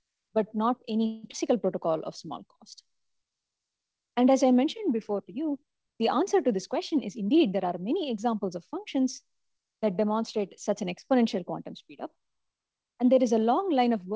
but not any classical protocol of small cost? And as I mentioned before to you, the answer to this question is indeed there are many examples of functions that demonstrate such an exponential quantum speedup. And there is a long line of